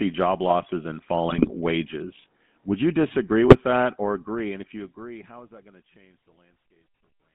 job losses and falling wages. Would you disagree with that or agree? And if you agree, how is that going to change the landscape for